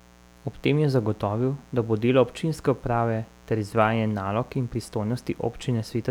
Ob tem je zagotovil, da bo delo občinske uprave ter izvajanje nalog in pristojnosti občine Sveta